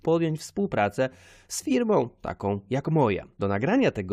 podjąć współpracę z firmą taką jak moja. Do nagrania tego